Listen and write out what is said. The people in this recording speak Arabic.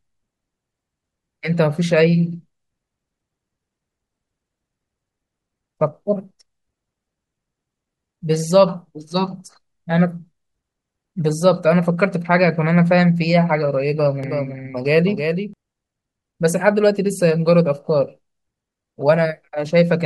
انت ما فيش اي فكرت بالظبط بالظبط انا بالظبط انا فكرت في حاجه اكون انا فاهم فيها حاجه قريبه من مجالي بس لحد دلوقتي لسه مجرد افكار وانا شايفك